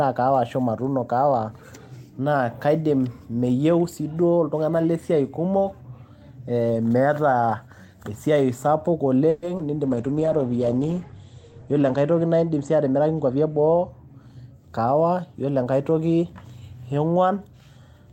kahawa ashu matuuno kahawa naa kaidim, meyieu sii duo iltung`anak le siai kumok. Meeta esiai sapuk oleng nidim aitumia irropiyiani, ore enkae toki naa idim ninye atimiraki nkuapi e boo kahawa, ore enkae toki e ong`uan